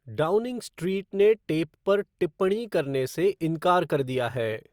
Downing Street ने tape पर टिप्पणी करने से इनकार कर दिया है।